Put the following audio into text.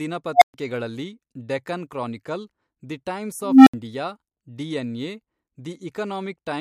ದಿನಪತ್ರಿಕೆಗಳಲ್ಲಿ Deccan Chronicle, the times India, DNA, the economic